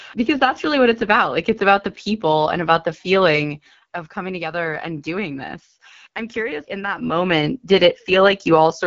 because that's really what it's about. Like it's about the people and about the feeling of coming together and doing this. I'm curious in that moment, did it feel like you all sort